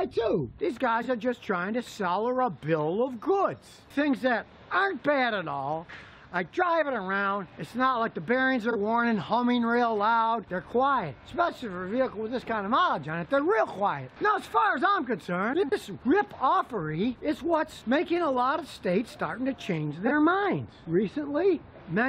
too. These guys are just trying to sell her a bill of goods. Things that aren't bad at all, I drive it around. It's not like the bearings are warning, humming real loud. They're quiet, especially for a vehicle with this kind of mileage on it. They're real quiet. Now, as far as I'm concerned, this rip-offery is what's making a lot of states starting to change their minds. Recently, many